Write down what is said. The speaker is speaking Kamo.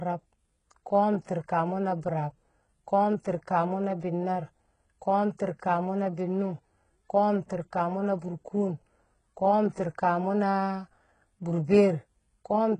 rab. Ko̱o̱m Ti̱rkamṵ na bi̱raab. Ko̱o̱m Ti̱rkamṵ na bi̱nnaar. Ko̱o̱m Ti̱rkamṵ na bi̱nnṵng. Ko̱o̱m Ti̱rkamṵ na burkun. Ko̱o̱m Ti̱rkamṵ na burbeer. Ko̱o̱m